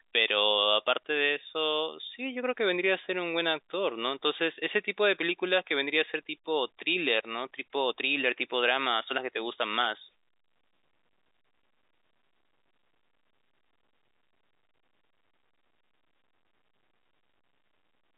pero aparte de eso, sí, yo creo que vendría a ser un buen actor, ¿no? Entonces, ese tipo de películas que vendría a ser tipo thriller, ¿no? Tipo thriller, tipo drama, son las que te gustan más.